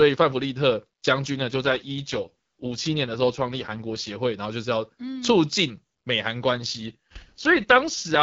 以范弗利特将军呢，就在一九五七年的时候创立韩国协会，然后就是要促进美韩关系。所以当时啊，